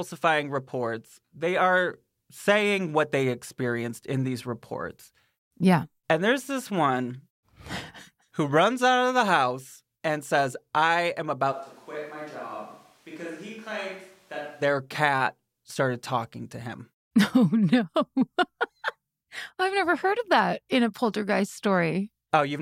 falsifying reports. They are saying what they experienced in these reports. Yeah. And there's this one who runs out of the house and says, I am about to quit my job because he claims that their cat started talking to him. Oh, no. I've never heard of that in a poltergeist story. Oh, you've